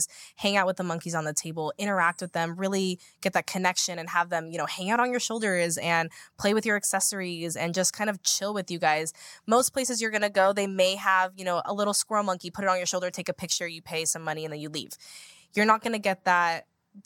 hang out with the monkeys on the table, interact with them, really get that connection and have them, you know, hang out on your shoulders and play with your accessories and just kind of chill with you guys. Most places you're going to go, they may have, you know, a little squirrel monkey, put it on your shoulder, take a picture, you pay some money, and then you leave. You're not going to get that